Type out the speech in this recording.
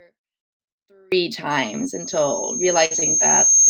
three times until realizing that this was